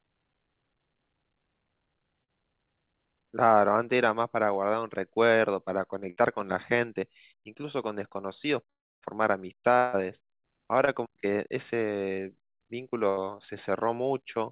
Claro, antes era más para guardar un recuerdo, para conectar con la gente, incluso con desconocidos formar amistades. Ahora como que ese vínculo se cerró mucho